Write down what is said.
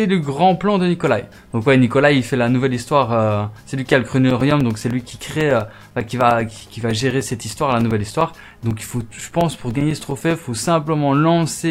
le grand plan de Nikolai. Donc ouais, Nikolai, il fait la nouvelle histoire, euh, c'est lui qui a le donc c'est lui qui crée, euh, qui, va, qui, va gérer cette histoire, la nouvelle histoire. Donc il faut, je pense, pour gagner ce trophée, il faut simplement lancer